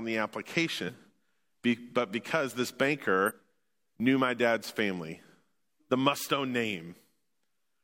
the application, but because this banker knew my dad's family. the Musto name.